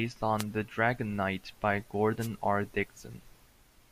based on "The Dragon Knight" by Gordon R. Dickson.